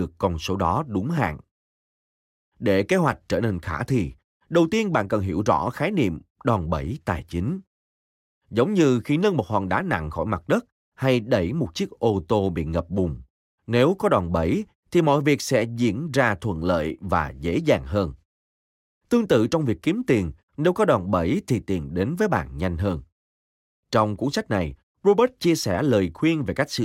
được con số đó đúng hạn. Để kế hoạch trở nên khả thi, đầu tiên bạn cần hiểu rõ khái niệm đòn bẩy tài chính. Giống như khi nâng một hòn đá nặng khỏi mặt đất hay đẩy một chiếc ô tô bị ngập bùn, nếu có đòn bẩy thì mọi việc sẽ diễn ra thuận lợi và dễ dàng hơn. Tương tự trong việc kiếm tiền, nếu có đòn bẩy thì tiền đến với bạn nhanh hơn. Trong cuốn sách này, Robert chia sẻ lời khuyên về cách sử